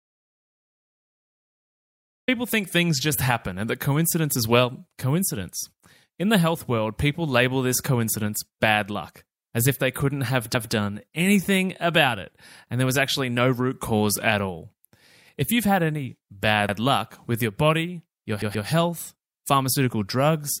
people think things just happen and that coincidence is, well, coincidence. In the health world, people label this coincidence bad luck, as if they couldn't have done anything about it and there was actually no root cause at all. If you've had any bad luck with your body, your health, pharmaceutical drugs,